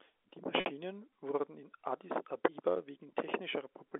Die Maschinen wurden in Addis Abeba wegen „technischer